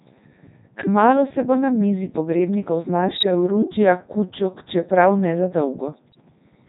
Kmalu se bo na mizi pogrebnikov znašel Ruždija Kučuk, čeprav ne za dolgo.